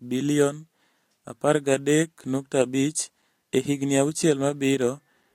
bilion 13.5 e higini auchiel mabiro,